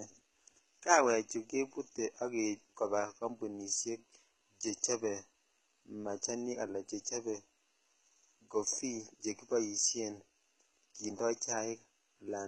kawechu kebute ak keib kobaa jambunishek che chobe machanik ala che chobe coffee che kiboshen kondo chaik ala